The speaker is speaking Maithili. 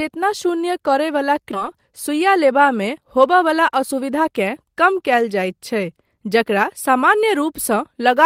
चेतनाशून्य करयवला क्रीमसँ सुइआ लेबामे होमयवला असुविधाकेँ कम कयल जाइत छै जकरा सामान्य रूपसँ